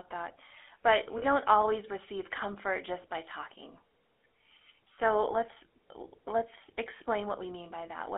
that. But we don't always receive comfort just by talking. So let's let's explain what we mean by that. What